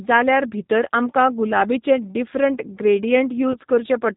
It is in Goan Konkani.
जाल्यार भितर आमकां गुलाबीचे डिफ्रंट ग्रेडियंट यूज करचे